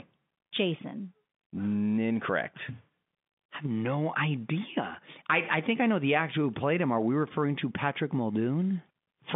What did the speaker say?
Jason. N- incorrect. I have no idea. I, I think I know the actor who played him. Are we referring to Patrick Muldoon?